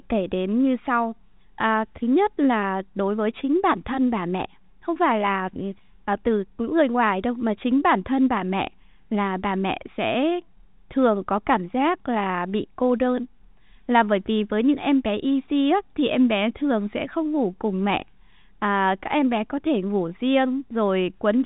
kể đến như sau à, thứ nhất là đối với chính bản thân bà mẹ không phải là à, từ những người ngoài đâu mà chính bản thân bà mẹ là bà mẹ sẽ thường có cảm giác là bị cô đơn là bởi vì với những em bé EC á, thì em bé thường sẽ không ngủ cùng mẹ à, các em bé có thể ngủ riêng rồi quấn